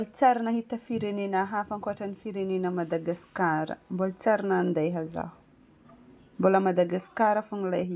tsy ary nahita firenena hafa ankoatran'ny firenena Madagasikara. Mbola tsy ary nandeha zaho. Mbola Madagasikara fôgna ilay